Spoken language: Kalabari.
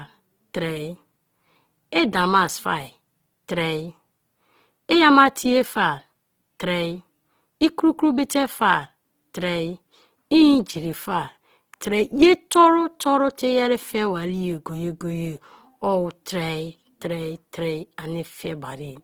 tre, i krukru bite fa tre, i injiri fa tre, ye toru te iyeri fe bari ye go-go-e ow tre tre tre ani fe bare ye.